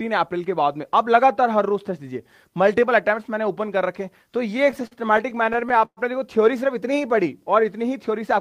अप्रैल के बाद में आप लगातार हर रोज टेस्ट दीजिए मल्टीपल अटैम्प्ट मैंने ओपन कर रखे तो ये एक सिस्टमेटिक मैनर में आपने देखो थ्योरी सिर्फ इतनी ही पढ़ी और इतनी ही थ्योरी से आपका